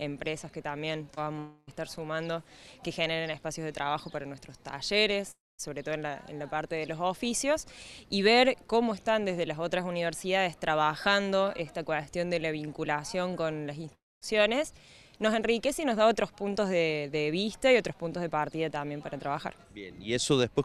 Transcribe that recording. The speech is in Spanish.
empresas que también podamos estar sumando, que generen espacios de trabajo para nuestros talleres, sobre todo en la parte de los oficios, y ver cómo están desde las otras universidades trabajando esta cuestión de la vinculación con las instituciones, nos enriquece y nos da otros puntos de, vista y otros puntos de partida también para trabajar. Bien, ¿y eso después